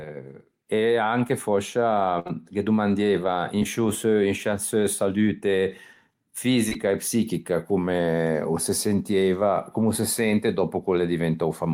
e anche fòscia ghe domandieiva in sciô seu in sciâ seu salute fisica e psichica comme o se sentieiva, comme o se sente dòppo ch'o l'é diventou